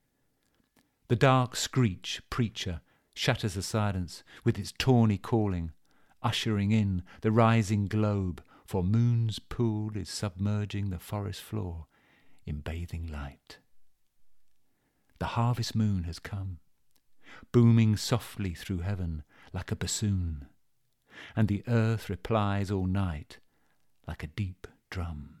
The dark screech preacher shatters the silence with its tawny calling, ushering in the rising globe, for moon's pool is submerging the forest floor in bathing light. The harvest moon has come, booming softly through heaven like a bassoon, and the earth replies all night like a deep drum.